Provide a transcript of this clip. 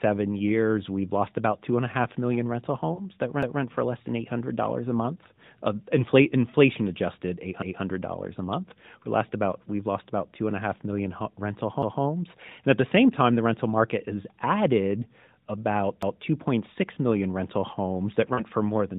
years, we've lost about two and a half million rental homes that rent for less than $800 a month, uh, infl- inflation adjusted $800 a month. We lost about we've lost about two and a half million ho- rental homes, and at the same time, the rental market has added about 2.6 million rental homes that rent for more than